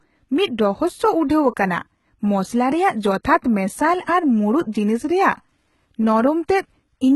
ᱢᱤᱫ ᱨᱚᱦᱚᱥᱭᱚ ᱩᱰᱷᱟᱹᱣ ᱠᱟᱱᱟ; ᱢᱚᱥᱞᱟ ᱨᱮᱭᱟᱜ ᱡᱚᱛᱷᱟᱛ ᱢᱮᱥᱟᱞ ᱟᱨ ᱢᱩᱲᱩᱫ ᱡᱤᱱᱤᱥ ᱨᱮᱭᱟᱜ ᱱᱚᱨᱚᱢᱛᱮᱫ